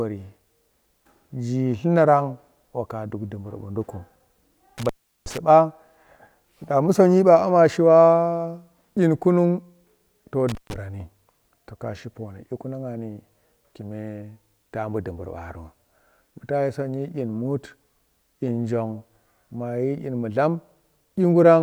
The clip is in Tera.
gori shii dlunang waka duk dubur ba duko suba ba bu sonyi ba awa shi wa dyin kunnun to duburani to da to kashi pooni dyiku nangni ngime ta bu dubur baro buta khul sonyi dyin mut dyin jong mayir dyin mulam dyigura